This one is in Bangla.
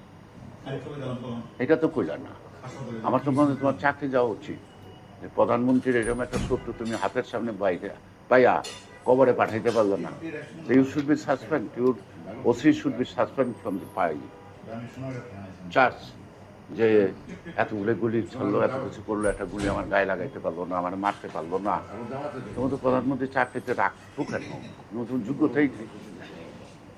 এটা তো কইলাম না আচ্ছা, আমার তো মনে হয় তোমার চাকরি যাওয়া উচিত যে প্রধানমন্ত্রীর এরকম একটা শত্রু তুমি হাতের সামনে বাইরে পাইয়া কবরে পাঠাইতে পারলো না you should be suspend your OC should be suspend from the pie charge যে এতগুলো গুলি ছড়লো এত কিছু করলো একটা গুলি আমার গায়ে লাগাইতে পারলো না আমার মারতে পারলো না তোমার তো প্রধানমন্ত্রী চাকরিতে রাখবো কেন নতুন যোগ্যতাই